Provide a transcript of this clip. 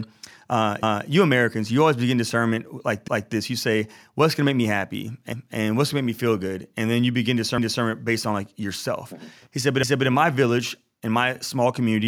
Uh, you Americans, you always begin discernment like this. You say, what's going to make me happy and what's going to make me feel good? And then you begin discernment based on like yourself. He said, but in my village, in my small community,